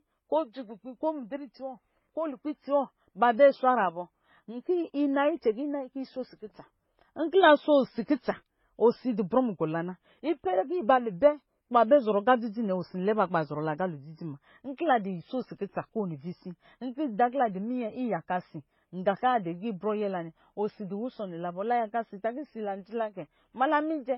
ko dzi kukpi mijiri ciwɔ, ko lukpi tsi wɔ ba bɛ swara bɔ nki inayi cɛki nayi ki sosi kutsa, nkila sosi kutsa osi di brɔ mugɔ la na ipɛrɛ ki ba di bɛ ki ba bɛ zɔrɔ aga dzi dzi nɛ osi za lɛ ba ki ba zɔrɔ la agalo dzidzi manki ladi so si kutsa kowini prisi, nkila di minyɛ iyakasi nga ka di agibrɔyɛ la nɛ osi di wuso ni la bɔ layala si ki si, ladzi la kɛ, mala mijɛ